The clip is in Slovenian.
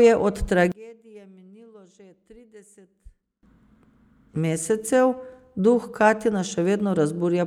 je od tragedije minilo že trideset mesecev, duh Katina še vedno razburja